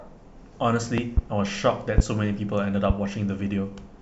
honestly I was shocked that so many people ended up watching the video